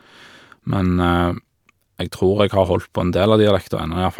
Men jeg tror jeg har holdt på en del av dialekten ennå, iallfall.